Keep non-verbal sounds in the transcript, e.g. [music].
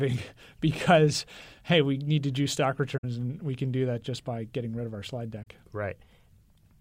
giving [laughs] because hey, we need to do stock returns, and we can do that just by getting rid of our slide deck. Right.